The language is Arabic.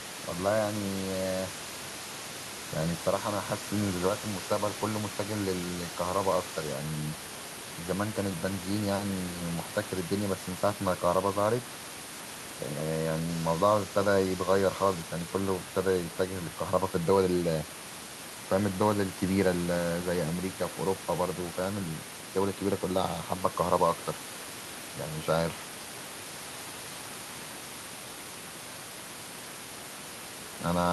والله يعني يعني الصراحة أنا حاسس إن دلوقتي المستقبل كله متجه للكهرباء أكتر يعني زمان كان البنزين يعني محتكر الدنيا بس من ساعة ما الكهرباء ظهرت آه، يعني الموضوع ابتدى يتغير خالص يعني كله ابتدى يتجه للكهرباء في الدول ال- فاهم الدول الكبيرة ال- زي أمريكا في أوروبا برضو فاهم الدول الكبيرة كلها حابة الكهرباء أكتر يعني مش عارف أنا